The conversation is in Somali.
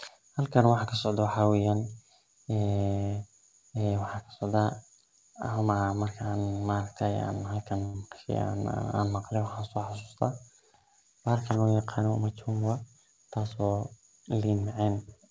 Halkani waxaa kasocdo waxaa weyan waxaa kasocda bahalkan marki an maqle tas oo lin macan